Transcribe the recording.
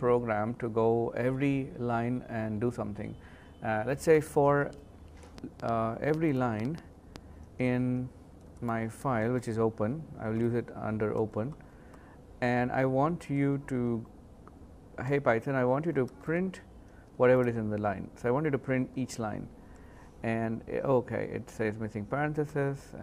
program to go every line and do something. Uh, let's say for uh, every line in my file which is open, I will use it under open and I want you to, hey Python, I want you to print whatever is in the line. So, I want you to print each line and eh, okay, it says missing parenthesis